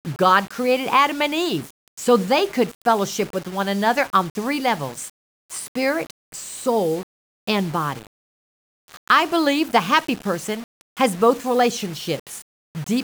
God created Adam and Eve so they could fellowship with one another on three levels spirit, soul, and body. I believe the happy person has both relationships deep,